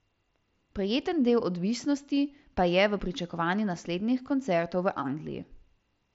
Prijetni del odvisnosti pa je v pričakovanju naslednjih koncertov v Angliji.